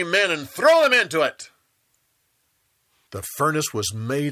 men and throw them into it! The furnace was made